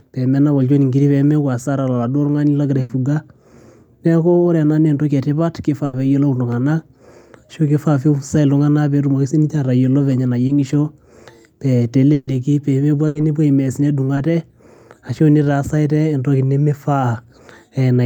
pemenap olchoni inkirik pemeeku hasara toladuo tung'ani logira aifuga neeku ore ena naa entoki etipat kifaa peyiolou iltung'anak ashu kifaa vifuzai iltung'anak petu, moki sininche atayiolo venye enayieng'isho te teleleki pemepuo ake nepuo ae mess nedung ate ashu nitaas ate entoki nemifaa ee